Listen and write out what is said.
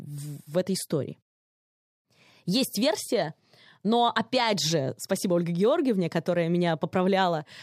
в, в этой истории. Есть версия, но опять же, спасибо Ольге Георгиевне, которая меня поправляла